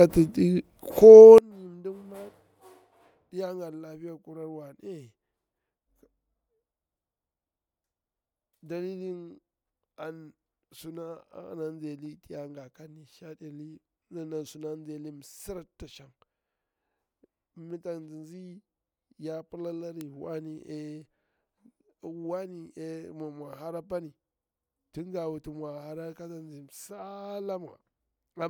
gati ko wani lapiya kurari wane dalilin an suna ana tsi ali suna msira ta shang, mi tak tsitsi ya pila lari wane eye wane eye, mi mwa hara apam tin ga wuti mwa hara ka nzi msala mwa amma